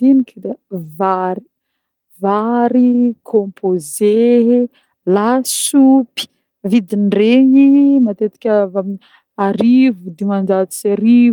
de vary vary, composé, lasopy. Vidiny regny matetiky avy amin'ny arivo, dimanjato sy arivo,